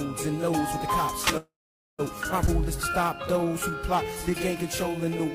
folds and knows what the cops know. My role is to stop those who plot they gain control in the